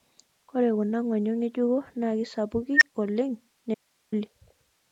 Ore kuna ng'onyo ng'ejuko naa keisapuki oleng nemegoli.